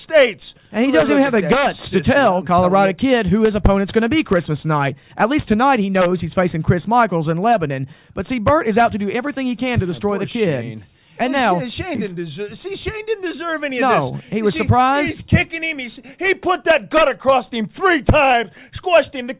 States. And he doesn't even have the guts to tell Colorado kid who his opponent's going to be Christmas night. At least tonight he knows he's facing Chris Michaels in Lebanon. But see, Bert is out to do everything he can to destroy the kid. Shane. And now Shane didn't deserve. See, Shane didn't deserve any no, of this. No, he was see, surprised. He's kicking him. He's, he put that gut across him three times, squashed him. The